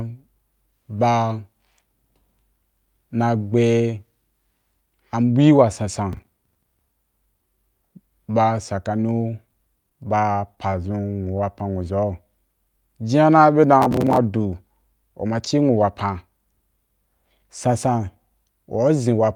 ba na gbe abui wa san san ba tsakani’u ba pazun ba nwu wapab nwuza’u jinyana be dan bu ma du u ma ci nwu wapan sansan wa u zin wapan